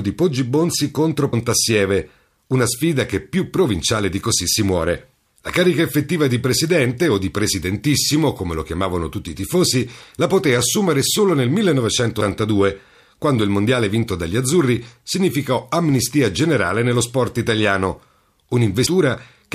di Poggi Bonzi contro Pontassieve, una sfida che più provinciale di così si muore. La carica effettiva di presidente o di presidentissimo, come lo chiamavano tutti i tifosi, la poté assumere solo nel 1982, quando il mondiale vinto dagli azzurri significò amnistia generale nello sport italiano, un'investitura che